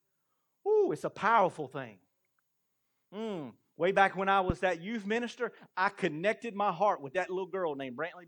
Ooh, it's a powerful thing. Mm, way back when I was that youth minister, I connected my heart with that little girl named Brantley